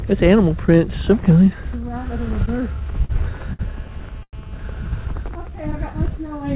It's animal prints, some kind. Okay, I got my snow